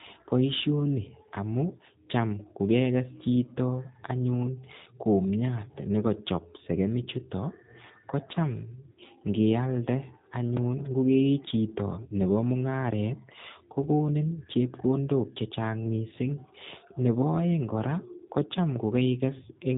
boishoni amun cham ko kekes chito anyun kumiat nekochob sekemichuton kocham ng'ialde anyun ng'o kechito Nebo mung'aret ko kokonin chepkondok chechang mising, Nebo oeng kora kocham ko keikes en